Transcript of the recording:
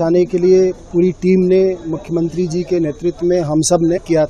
बचाने के लिए पूरी टीम ने मुख्यमंत्री जी के नेतृत्व में हम सब ने एक किया